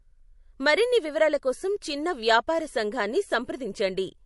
మరిన్ని వివరాల కోసం చిన్న వ్యాపార సంఘాన్ని సంప్రదించండి.